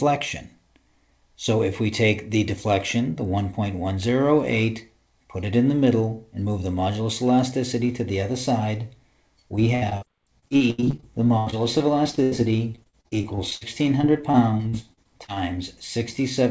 deflection. So if we take the deflection, the 1.108, put it in the middle, and move the modulus elasticity to the other side, we have E, the modulus of elasticity, equals 1600 pounds times 67